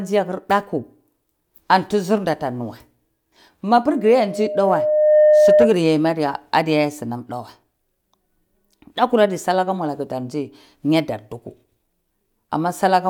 adiyateir dako anti zirnda ata nuwal mapir girandzi da wasu tigir yaima adiya ya sinam da wai daku adai salaka muala kadar dzidar lafiya nyar dar ma ka dzi nzi duku ama salaka